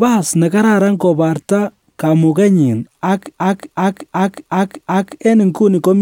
nabas ne kararan kobarta kamugenyin ak en nguni komi